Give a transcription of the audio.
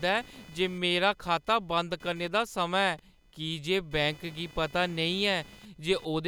ऐ जे मेरा खाता बंद करने दा समां ऐ की जे बैंक गी पता नेईं ऐ जे ओह्दे